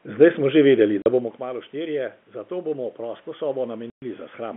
Zdaj smo že vedeli, da bomo kmalu štirje, zato bomo prosto sobo namenili za shrambo.